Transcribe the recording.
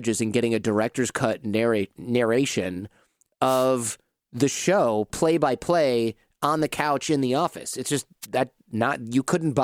and getting a director's cut narrate, narration of the show play by play on the couch in the office. It's just that not, you couldn't